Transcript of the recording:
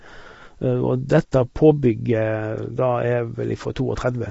Og dette påbygget, da, er vel ifra to og tredve,